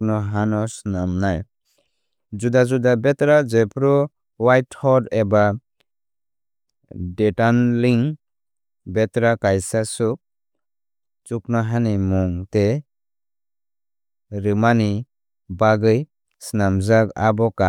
chuknoha no swnamnai. Juda juda betra jephru widethot eba detangling betra kaisa swk chuknohani mung tei rwmani ni bagwi snamjak abo